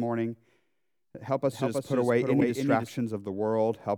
morning. Help us to just put away any distractions of the world. Help